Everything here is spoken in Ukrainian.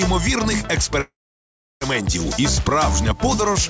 неймовірних експериментів. І справжня подорож